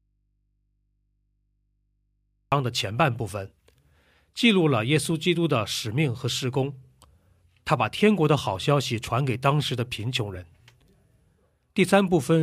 章的前半部分，记录了耶稣基督的使命和事工，他把天国的好消息传给当时的贫穷人。第三部分